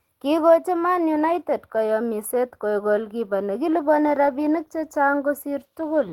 Kiigochi Man United koyomiset koek goalkeeper nekiliboni rabiinik che chang' kosir tugul